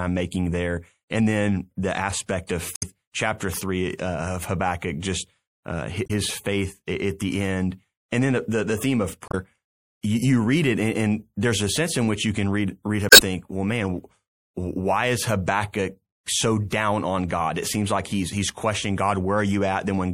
I'm making there. And then the aspect of faith, chapter three uh, of Habakkuk, just uh, his faith at the end. And then the, the, the theme of prayer you, you read it, and, and, there's a sense in which you can read read think, well, man, why is Habakkuk so down on God? It seems like he's he's questioning God, where are you at? Then when